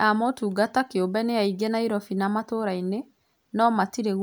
a motungata kĩũmbe nĩ aingĩ Nairobi na mataũni-inĩ no matirĩ